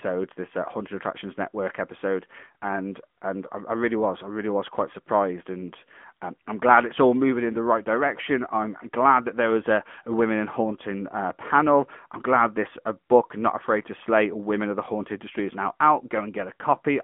episode, this uh, Haunted Attractions Network episode, and and I, really was, I really was quite surprised, and um, I'm glad it's all moving in the right direction. I'm glad that there was a, a women in haunting uh, panel. I'm glad this book, Not Afraid to Slay, Women of the Haunted Industry, is now out, go and get a copy.